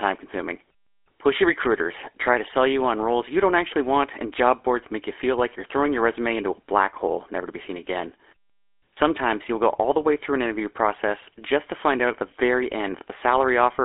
time consuming. Pushy recruiters try to sell you on roles you don't actually want, and job boards make you feel like you're throwing your resume into a black hole, never to be seen again. Sometimes you'll go all the way through an interview process just to find out at the very end that the salary offer